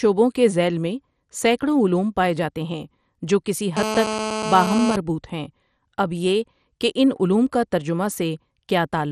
شعبوں کے ذیل میں سیکڑوں علوم پائے جاتے ہیں جو کسی حد تک باہم مربوط ہیں اب یہ کہ ان علوم کا ترجمہ سے کیا